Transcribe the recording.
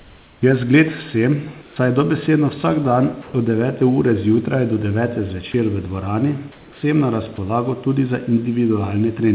Je zgled vsem, saj je dobesedno vsak dan od devete ure zjutraj do devete zvečer v dvorani, vsem na razpolago tudi za individualne